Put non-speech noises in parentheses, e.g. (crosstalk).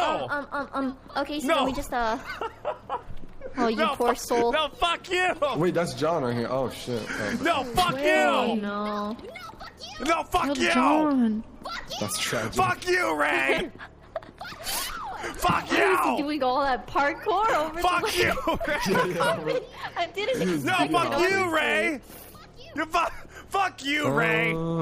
Um um, um, um, um, okay, so no. we just, uh... (laughs) Oh, you no, poor soul. No, fuck you! Wait, that's John right here. Oh, shit. Oh, no, fuck well, you! No. no, fuck you! No, fuck you! John. That's tragic. Fuck you, Rae! (laughs) Fuck you! Why is he doing all that parkour over Fuck you, (laughs) Rae! I didn't No, fuck you, Rae! Fuck you! Fuck you, Rae! That